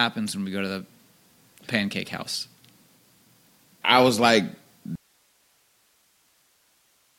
happens when we go to the pancake house? I was like,